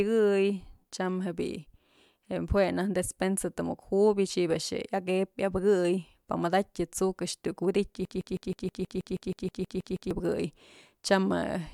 tyëkëytyam je'e bi'i je'e jue naj despensa të muk jubyë xi'ibë a'ax je'e akëb yabëkëy pamadatyë t'suk a'ax të iuk widytyë kyubëkëy tyam je'e